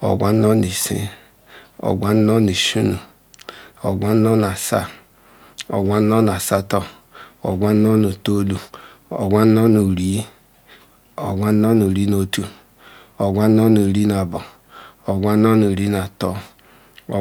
ogun anu nu isin ogun anu nu ishinu ogun anu nu asa ogun anu nu osatol ogun anu nu tolu ogun anu nu iri ogun anu nu iri nu otu ogun anu nu iri nu abo ogun anu nu iri nu atol